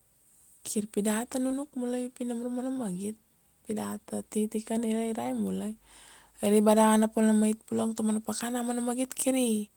kir pi diat na nunuk mulai pi nam ra mana magit, pi dat ta titiken ararai mulai, ari ba da vana pal na mait bulong tomana pakana mana magit kiri,